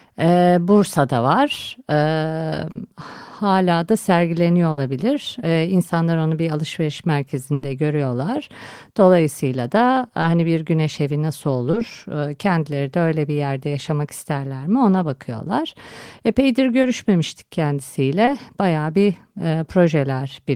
Ee, Bursa'da var. Ee, hala da sergileniyor olabilir. Ee, insanlar onu bir alışveriş merkezinde görüyorlar. Dolayısıyla da e, hani bir güneş evi nasıl olur? Ee, kendileri de öyle bir yerde yaşamak isterler mi? Ona bakıyorlar. Epeydir görüşmemiştik kendisiyle. Bayağı bir e, projeler